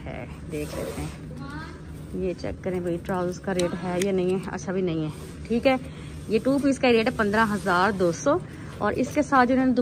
है देख लेते हैं ये चेक करें भाई ट्राउजर्स का रेट है या नहीं है अच्छा भी नहीं है ठीक है ये टू पीस का रेट है पंद्रह हज़ार दो सौ और इसके साथ जो इन्होंने